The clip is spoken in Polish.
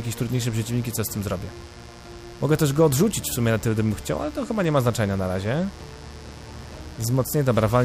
jakieś trudniejsze przeciwniki, co z tym zrobię. Mogę też go odrzucić w sumie na tyle, gdybym chciał, ale to chyba nie ma znaczenia na razie. Wzmocnienie, dobra,